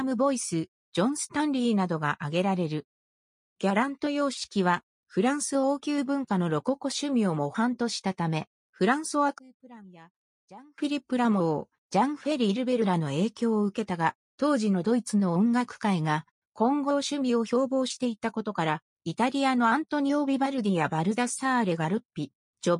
ム・ボイス、ジョン・スタンリーなどが挙げられる。ギャラント様式は、フランス王宮文化のロココ趣味を模範としたため、フランソワ・クープランや、ジャン・フィリップ・ラモー、ジャン・フェリ・ルベルらの影響を受けたが、当時のドイツの音楽界が混合趣味を標榜していたことから、イタリアのアントニオ・ビバルディやバルダッサーレ・ガルッピ、ジョ